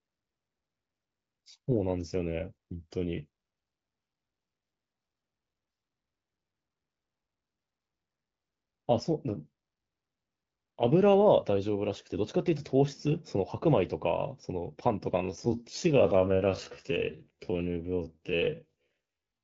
そうなんですよね、本当に。あ、そう、な油は大丈夫らしくて、どっちかっていうと糖質、その白米とか、そのパンとかのそっちがダメらしくて、糖尿病って。